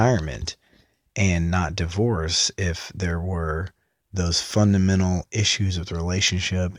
retirement and not divorce if there were those fundamental issues with relationship